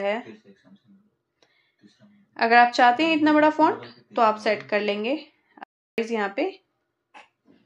है अगर आप चाहते हैं इतना बड़ा फॉन्ट तो आप सेट कर लेंगे अदरवाइज़ यहाँ पे